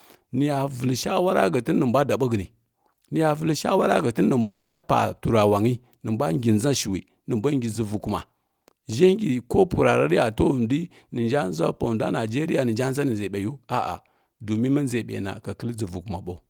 nə ya vəllə shawara hələn nə mbwa dabai həny nə ya vəllə shwa hətən nə pa nga turawa ng nə mbwa ngi ndʒa shəwi nə mbwi ndi bʒəva kuma ʒhən ngi ko pu ra ra təghə tawa ndwi nə nja ndʒa pu ndwa nigəria nə nja ndʒa nə ndʒai mbəru a ah ɗomin ma ndʒai ka kəllə dʒəvoi kuma ɓaw